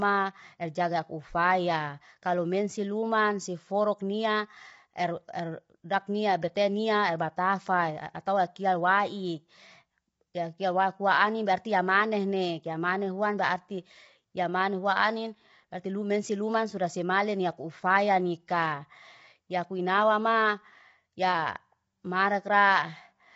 erjaga akufaya. Kalau mense luman, siforuk nia, er er daknia betenia, er batafa. Atau akiyal waii. Yakial wak wa anim, berarti ya mane hua anin, arti lumen si luman suda semale ni kofaya nikaa. Yak winawama, ya marakra,